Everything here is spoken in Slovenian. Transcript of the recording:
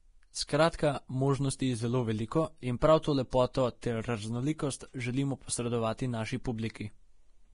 Skratka, možnosti je zelo veliko in prav to lepoto ter raznolikost, želimo posredovati naši publiki.